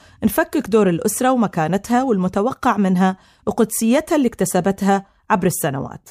نفكك دور الأسرة ومكانتها والمتوقع منها وقدسيتها اللي اكتسبتها عبر السنوات